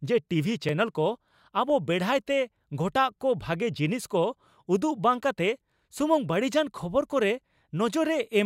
ᱡᱮ TV channel ᱠᱚ ᱟᱵᱚ ᱵᱮᱲᱦᱟᱭᱛᱮ ᱜᱷᱚᱴᱟᱜ ᱠᱟ ᱵᱷᱟᱜᱮ ᱡᱤᱱᱤᱥ ᱠᱚ ᱩᱫᱩᱜ ᱵᱟᱝ ᱠᱟᱛᱮᱜ ᱥᱩᱢᱩᱝ ᱵᱟᱹᱲᱤᱡᱟᱱ ᱠᱷᱚᱵᱚᱨ ᱠᱚᱨᱮ ᱱᱚᱡᱚᱨᱮ